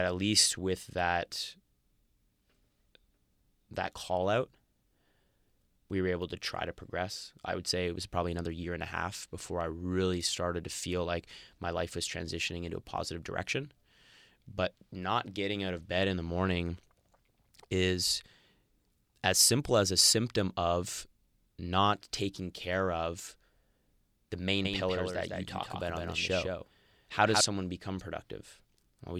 at least with that that call out, we were able to try to progress. I would say it was probably another year and a half before I really started to feel like my life was transitioning into a positive direction. But not getting out of bed in the morning is as simple as a symptom of not taking care of the main pillars that you talk about on this show. How does someone become productive? Well, we